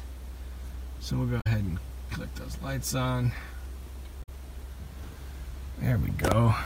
So we'll go ahead and click those lights on. There we go.